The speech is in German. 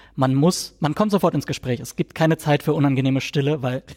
Man muss, man kommt sofort ins Gespräch. Es gibt keine Zeit für unangenehme Stille, weil